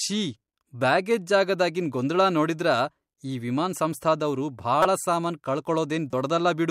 ಛೀ ಬ್ಯಾಗೇಜ್ ಜಾಗಾದಾಗಿನ್ ಗೊಂದಳ ನೋಡಿದ್ರ, ಈ ವಿಮಾನ್ ಸಂಸ್ಥಾದವ್ರು ಭಾಳ ಸಾಮಾನ್ ಕಳಕೊಳದೇನ್ ದೊಡದಲ್ಲ ಬಿಡು.